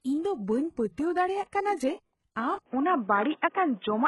ᱤᱧ ᱫᱚ ᱵᱟᱹᱧ ᱯᱟᱹᱛᱭᱟᱹᱣ ᱫᱟᱲᱮᱭᱟᱜ ᱠᱟᱱᱟ ᱡᱮ ᱟᱢ ᱚᱱᱟ ᱵᱟᱹᱲᱤᱡ ᱟᱠᱟᱱ ᱡᱚᱢᱟᱜ